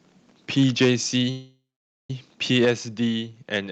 P J C P S D and